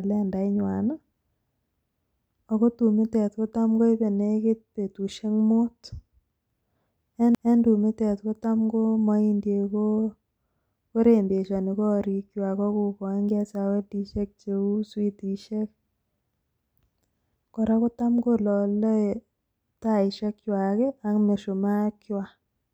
petishek chechang Tam kolaleee taishek AK misumaa ik wak